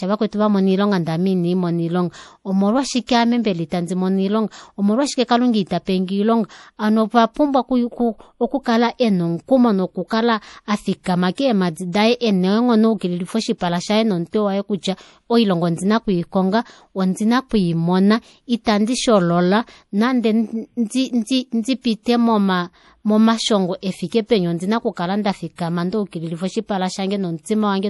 vakwetu vamona oilonga ndee ame ina ndimona oilonga omolwashike aame mbela ita ndimono oilonga omolwashike kalunga itapenge oilonga ano okwa pumbwa okukala ena omukumo noku kala afikama keemadi daye ena eenghono aukililifa oshipala shaye nomutwe waye kutya oilonga ondina okwiikonga ondina okwiimona ita ndisholola nande ndi- ndi- ndipite moma momashongo efike peni ondina okukala ndafikama ndayukilila oshipala shange nomutima